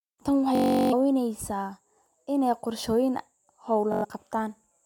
Tani waxay caawisaa inuu qorsheeyo hawlaha goobta.